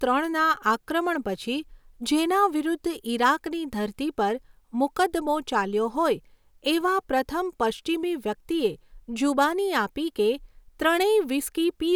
ત્રણના આક્રમણ પછી જેના વિરુદ્ધ ઇરાકની ધરતી પર મુકદ્દમો ચાલ્યો હોય એવા પ્રથમ પશ્ચિમી વ્યક્તિએ, જુબાની આપી કે ત્રણેય વ્હિસ્કી પી